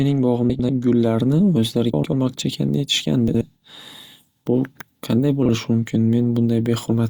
mening bog'imdagi gullarni o'zlariga olmoqchi ekanini aytishgandi bu qanday bo'lishi mumkin men bunday